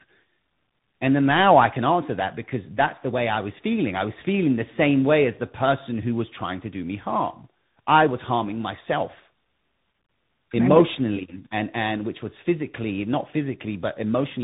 And then now I can answer that because that's the way I was feeling. I was feeling the same way as the person who was trying to do me harm. I was harming myself emotionally and and which was physically not physically but emotionally